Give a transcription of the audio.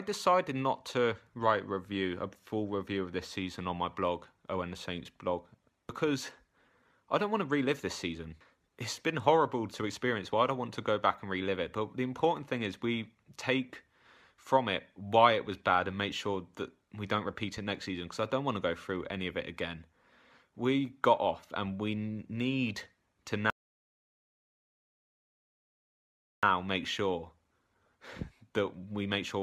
decided not to write a review, a full review of this season on my blog, Owen the Saints blog, because I don't want to relive this season. It's been horrible to experience. Why do I want to go back and relive it? But the important thing is we take from it why it was bad and make sure that we don't repeat it next season because I don't want to go through any of it again. We got off and we need to now make sure that we make sure